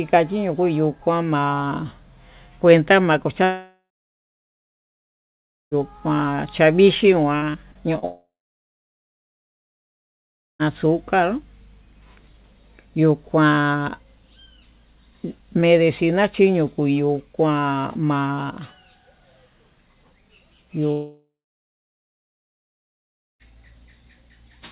yoko yuka ma'a kuenta mako yuu kuan xavixhi nguá, ñoo maxukanr yuu kuan medexina chi ñoo kuyu uan ma'a kuyu